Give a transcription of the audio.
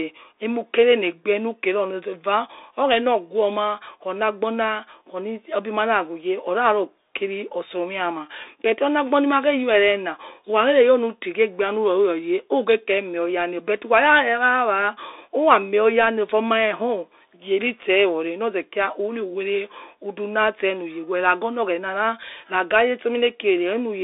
aimu kere lebie lukere lo ozeva oghena guo ma kho lagbona okho. a na ghue ye ora ro kiri oso mie aimo but ola gbo lima yo rela okha luti ghi egbia lurero yel but ukha yo wa wa for buy owu uyeri itse oghena ma laga ayaso likere oliyer